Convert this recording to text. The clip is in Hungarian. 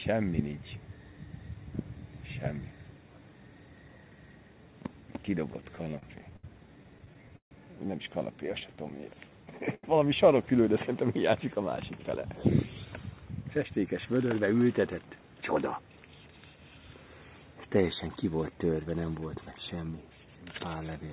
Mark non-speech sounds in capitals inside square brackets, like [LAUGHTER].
semmi nincs. Semmi. Kidobott kanapé nem is kanapé, azt sem tudom miért. [LAUGHS] Valami sarokkülő, de szerintem hiányzik a másik fele. Festékes vödörbe ültetett csoda. teljesen ki volt törve, nem volt meg semmi. levél.